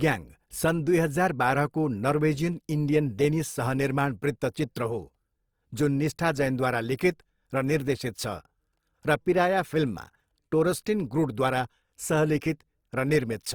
Gang सन् दुई हजार बाह्रको नर्वेजियन इन्डियन डेनिस सहनिर्माण वृत्तचित्र हो जुन निष्ठा जैनद्वारा लिखित र निर्देशित छ र पिराया फिल्ममा टोरस्टिन ग्रुडद्वारा सहलिखित र निर्मित छ।